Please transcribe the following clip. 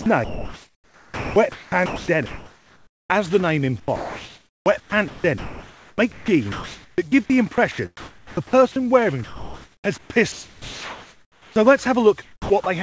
name is Wet Pants Denim, as the name implies wet pants denim make jeans that give the impression that the person wearing them has pissed themselves. So let's have a look at what they